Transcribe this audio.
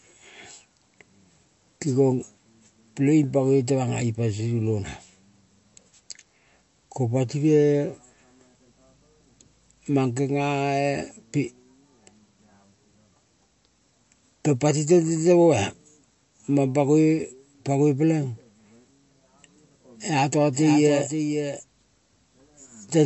kingong peleing pangoi temanga ipa el sisilona. Ko patie mang kengae pe tang pati tente temo ma-a, mang pangoi peleng ata teie tente